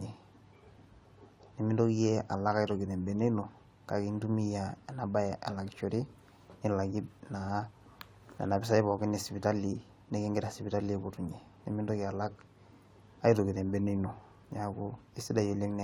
nemintoki iyie alak aitoki tebene ino, kake intumia ena bae alakishore, nilakie nena pisai pookin esipitali nikigira sipitali aipotunye, nimintoki alak aitoki tebene ino, neeku isidai oleng naa